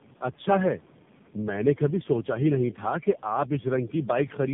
اچھا ہے! میں نے کبھی سوچا ہی نہیں تھا کہ آپ اس رنگ کی بائیک